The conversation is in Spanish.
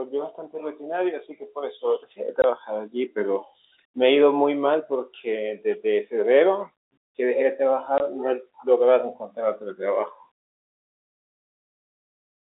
volvió bastante rutinario, así que por eso dejé de trabajar allí, pero me ha ido muy mal porque desde febrero que dejé de trabajar no he logrado encontrar otro trabajo.